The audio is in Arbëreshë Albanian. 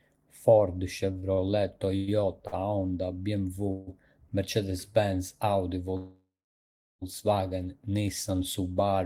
Ka shumë marka makinash të njohura, si Ford, Chevrolet, Toyota, Honda, BMW, Mercedes-Benz, Audi, Volkswagen, Nissan, Subaru,